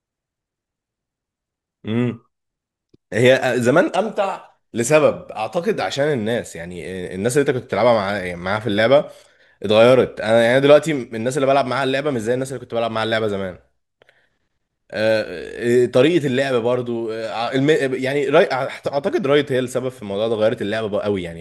امم هي آه، زمان امتع لسبب اعتقد عشان الناس يعني آه، الناس اللي انت كنت بتلعبها مع معاها في اللعبه اتغيرت انا يعني دلوقتي الناس اللي بلعب معاها اللعبه مش زي الناس اللي كنت بلعب معاها اللعبه زمان آه، آه، طريقة اللعب برضو آه، ع- الم- يعني راي... اعتقد رايت هي السبب في الموضوع ده غيرت اللعبة بقى قوي يعني